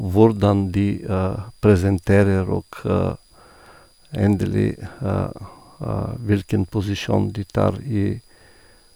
hvordan de presenterer og endelig hvilken posisjon de tar i